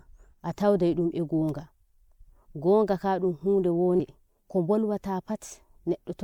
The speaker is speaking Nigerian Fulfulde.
a taudai dum e ngonga ngoga ka dum huden wonde ko bolwata pat neddo to